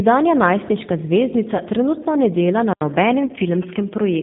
Nekdanja najstniška zvezdnica trenutno ne dela na nobenem filmskem